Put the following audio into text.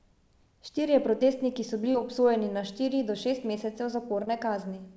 Štirje protestniki so bili obsojeni na štiri do šest mesecev zaporne kazni.